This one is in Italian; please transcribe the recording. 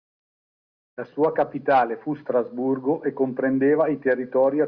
La sua capitale fu Strasburgo e comprendeva i territori